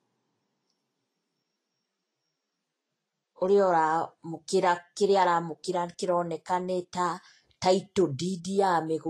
ũrĩa ũramũkĩra kĩrĩa aramũkĩra kĩroneka nĩ ta title deed ya